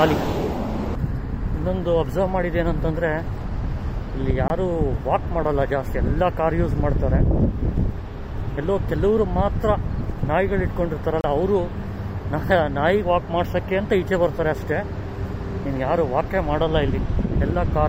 ಖಾಲಿ ಇನ್ನೊಂದು ಅಬ್ಸರ್ವ್ ಮಾಡಿದ್ದೇನಂತಂದರೆ ಇಲ್ಲಿ ಯಾರೂ ವಾಕ್ ಮಾಡೋಲ್ಲ ಜಾಸ್ತಿ ಎಲ್ಲ ಕಾರ್ ಯೂಸ್ ಮಾಡ್ತಾರೆ ಎಲ್ಲೋ ಕೆಲವರು ಮಾತ್ರ ನಾಯಿಗಳು ಇಟ್ಕೊಂಡಿರ್ತಾರಲ್ಲ ಅವರು ನಾಯಿ ವಾಕ್ ಮಾಡ್ಸೋಕ್ಕೆ ಅಂತ ಈಚೆ ಬರ್ತಾರೆ ಅಷ್ಟೇ ಇನ್ನು ಯಾರು ವಾಕೇ ಮಾಡಲ್ಲ ಇಲ್ಲಿ ಎಲ್ಲ ಕಾರ್